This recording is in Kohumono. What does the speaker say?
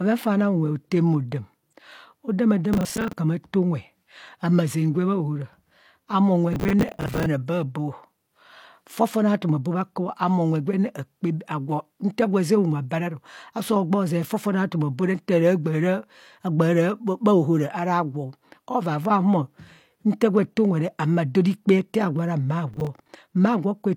Bhoven faona unwe otaa mo dam. Odamadam o. Soa kan ataa unwe, ama zeng gwe bha ohara, a humo unwe gwenne avaana ababo ọ fofone atum abo bha ku bho a humo unwe gwenne. Akpa agwo nta gwa zaa unwe ata re aru osoo gbo ze nta fofene atumabo re nta ra gbaa raa bha ohera ara gwo. Ovavoi ahumo nta gwo ata unwe re ahumo doo rekpe amagwo are ete agwo. Mma gwa aku